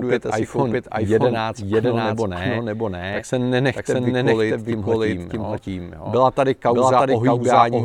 si koupit iPhone 11 ano nebo ne, tak se nenechte vykolit tímhletím. Jo? Byla tady kauza